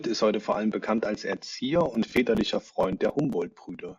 ist heute vor allem bekannt als Erzieher und väterlicher Freund der Humboldt-Brüder.